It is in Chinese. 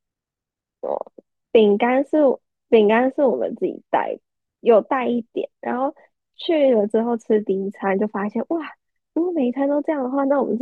饼干是饼干是我们自己带，有带一点，然后去了之后吃第一餐就发现哇，如果每一餐都这样的话，那我们